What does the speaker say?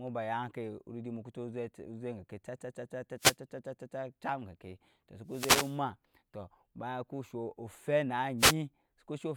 muba yankain oridi mu kucu ba ze chɛt chɛt chɛt egyɛkai tɔɔ suku zɛ ma tɔɔ baya ba ku shɔɔ ofɛ na